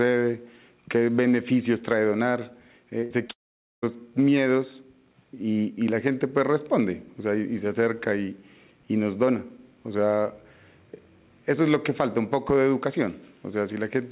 sucede, qué beneficios trae donar, eh, se esos miedos y, y, la gente pues responde, o sea, y, se acerca y, nos dona. O sea, eso es lo que falta, un poco de educación. O sea, si la